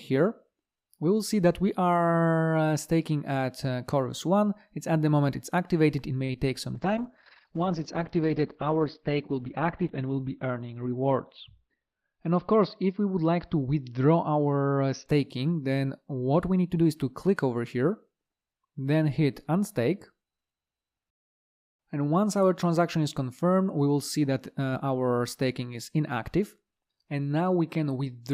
here, we will see that we are uh, staking at uh, Chorus 1. It's at the moment it's activated, it may take some time. Once it's activated, our stake will be active and we'll be earning rewards. And of course, if we would like to withdraw our uh, staking, then what we need to do is to click over here, then hit unstake. And once our transaction is confirmed, we will see that uh, our staking is inactive and now we can withdraw